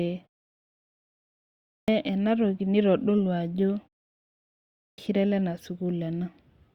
ena toki neitodolu ajo olmishire Lena sukuul ena.